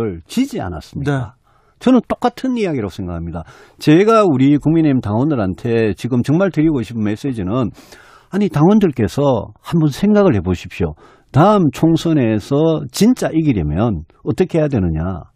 지지 않았습니다. 네. 저는 똑같은 이야기라고 생각합니다. 제가 우리 국민의힘 당원들한테 지금 정말 드리고 싶은 메시지는 아니 당원들께서 한번 생각을 해보십시오. 다음 총선에서 진짜 이기려면 어떻게 해야 되느냐.